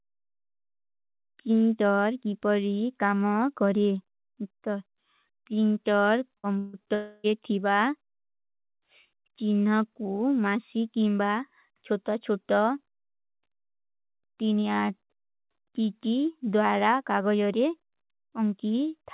କିଂଟର କୀପରୀ କାମା କରେ, କିଂଟର କଂପୁଟରେ ଥିବା, ଚିନ୍ହ କୂ ମାସୀ କିଂବା ଚୋଟା-ଚୋଟା, ତିନ୍ଯାଦ କୀଟୀ ଦ୍ଵାରା କାଗଜରେ ଅଂକୀ